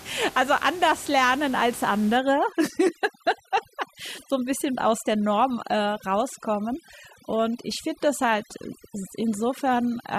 Also anders lernen als andere, so ein bisschen aus der Norm äh, rauskommen. Und ich finde das halt äh, insofern